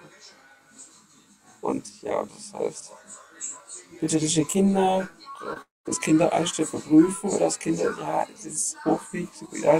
Und ja, das heißt, bitte diese Kinder, das Kindereinstellung prüfen oder das Kinder, ja, dieses Hochweg,